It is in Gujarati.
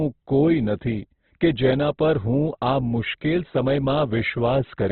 કોઈ નથી કે જેના પર હું આ મુશ્કેલ સમયમાં વિશ્વાસ કરી